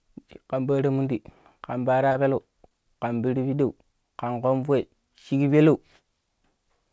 ﻿ƙan paramundi, ƙan pattirapeleu, ƙan pirpiɗou, ƙan ƙonvoi, sheekpelau.